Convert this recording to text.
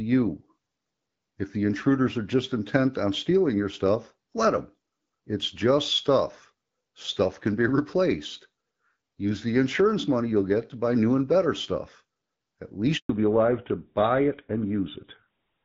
you. If the intruders are just intent on stealing your stuff, let them. It's just stuff. Stuff can be replaced. Use the insurance money you'll get to buy new and better stuff. At least you'll be alive to buy it and use it.